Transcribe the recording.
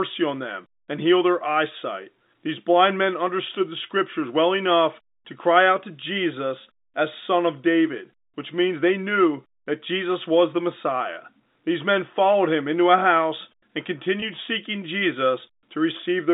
mercy on them and heal their eyesight. These blind men understood the scriptures well enough to cry out to Jesus as Son of David, which means they knew that Jesus was the Messiah. These men followed him into a house and continued seeking Jesus to receive